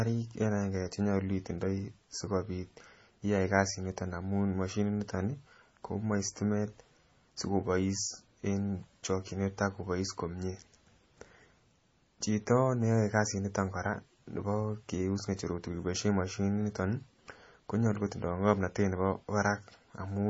karik eng agenge chenyolu itindoi sikobit iyai kasiniton amun moshinit niton komoe stimet sikobois eng chokyinet ak kobois komie chito neyoe kasit niton kora nibo keus ngecherok chu keboisien moshinit niton ih konyolu kotindoi ngomnotet nebo barak amun